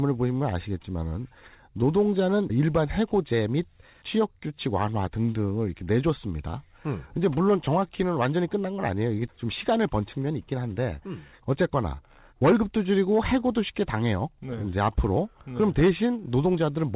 보시면 아시겠지만은 노동자는 일반 해고제 및 취업규칙 완화 등등을 이렇게 내줬습니다. 음. 이제 물론 정확히는 완전히 끝난 건 아니에요. 이게 좀 시간을 번측 면이 있긴 한데 음. 어쨌거나 월급도 줄이고 해고도 쉽게 당해요. 네. 이제 앞으로. 네. 그럼 대신 노동자들은